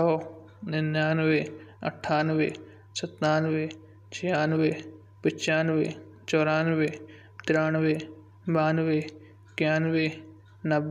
निन्यानवे, अठानवे, सत्तानवे, छयानवे, पचानवे, चौरानवे, तिरानवे, बानवे, इक्यानवे, नब्बे,